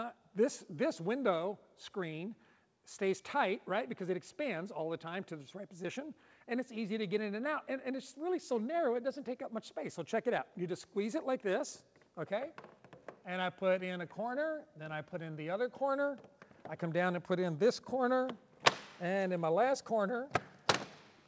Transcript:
Uh, this, this window screen stays tight, right? Because it expands all the time to this right position and it's easy to get in and out. And, and it's really so narrow, it doesn't take up much space. So check it out. You just squeeze it like this, okay? And I put in a corner, then I put in the other corner. I come down and put in this corner and in my last corner